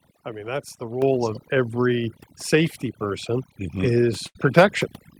I mean, that's the role of every safety person mm-hmm. is protection.